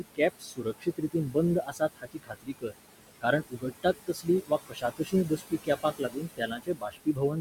caps सुरक्षीत रितीन बंद आसात हाची खात्री कर, कारण उगडटात तसलीं वा कशाकशींय बसपी कॅपांक लागून तेलाचें बाश्पीभवन